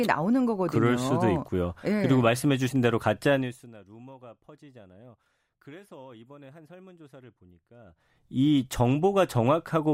나오는 거거든요. 그럴 수도 있고요. 예. 그리고 말씀해 주신 대로 가짜 뉴스나 루머가 퍼지잖아요. 그래서 이번에 한 설문조사를 보니까 이 정보가 정확하고